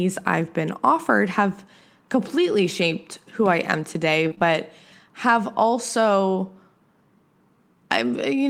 I've been offered have completely shaped who I am today, but have also I, you